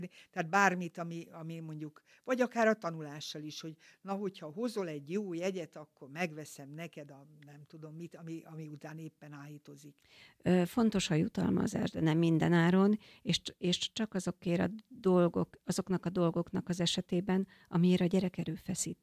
tehát bármit, ami, ami mondjuk, vagy akár a tanulással is, hogy na, hogyha hozol egy jó jegyet, akkor megveszem neked a nem tudom mit, ami, ami után éppen állítozik. Fontos a jutalmazás, de nem minden áron, és, és csak azokért a dolgok, azoknak a dolgoknak az esetében, amiért a gyerek erőfeszítést